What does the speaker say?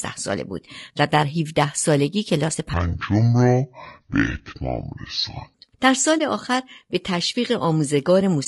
ساله بود و در 17 سالگی کلاس پنجم را به اتمام رساند. در سال آخر به تشویق آموزگار